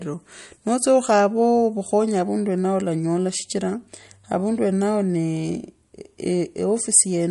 netsya okhave ovu khonyi havavandu wenaoulanyola shichira avundu wenaonee ofisi